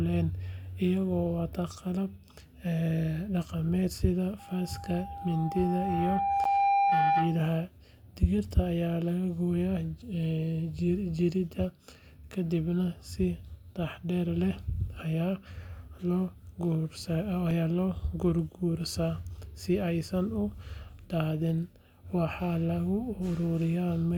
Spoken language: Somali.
iyagoo wata qalab dhaqameed sida faaska, mindida iyo dambiilaha. Digirta ayaa laga gooyaa jirida, kadibna si taxaddar leh ayaa loo gurguuraa si aysan u daadin. Waxaa lagu ururiyaa